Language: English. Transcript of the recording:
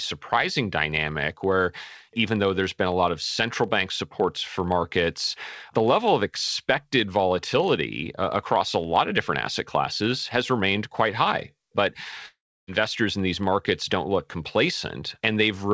surprising dynamic where even though there's been a lot of central bank supports for markets, the level of expected volatility uh, across a lot of different asset classes has remained quite high. But, investors in these markets don't look complacent. And they've